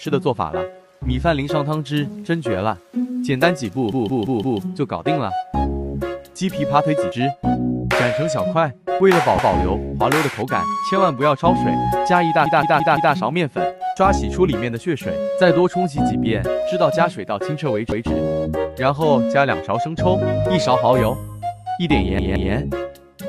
吃的做法了。米饭淋上汤汁，真绝了！简单几步就搞定了。鸡皮扒腿几只，斩成小块。为了保留滑溜的口感，千万不要焯水。加一大勺面粉，抓洗出里面的血水，再多冲洗几遍，直到加水到清澈为止。然后加两勺生抽，一勺蚝油，一点盐，